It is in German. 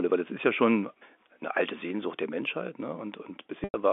weil es ist ja schon eine alte Sehnsucht der Menschheit. Ne? Und, und bisher war es